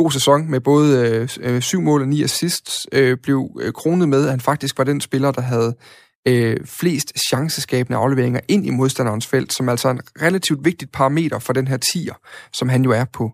god sæson med både øh, syv mål og ni assists øh, blev kronet med, at han faktisk var den spiller, der havde øh, flest chanceskabende afleveringer ind i modstanderens felt, som altså er en relativt vigtigt parameter for den her tier, som han jo er på